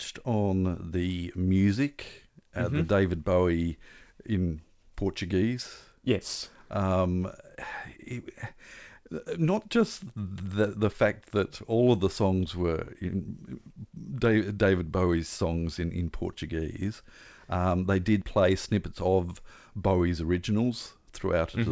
on the music, uh, mm-hmm. the David Bowie in Portuguese. Yes. Um, it, not just the the fact that all of the songs were in David Bowie's songs in in Portuguese. Um, they did play snippets of Bowie's originals throughout it mm-hmm.